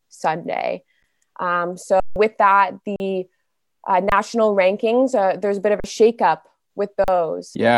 Sunday. Um, so, with that, the uh, national rankings, uh, there's a bit of shakeup with those. Yeah.